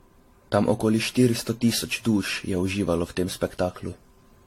Tam okoli štiristo tisoč duš je uživalo v tem spektaklu.